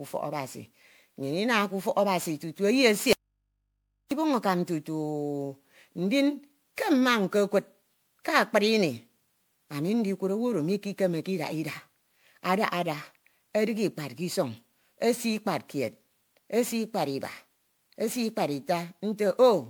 ufok Abasi nnyin ufok Abasi tutu eyi esien iboñ akam tutu ke akpri ini ami ndikud owu emi mkekemeke idaha ida. adaha ada ẹdighi ikpad ke ison. esi ikpad kied. esi ikpad iba. esi ikpad ita. nte o